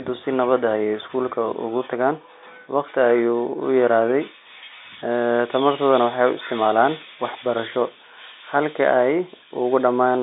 si nabad ah ayay school ugu tagaan, waqtiga ayuu u yaraaday, tamartoodana waxay u isticmaalaan waxbarasho halkii ay uga dhamaan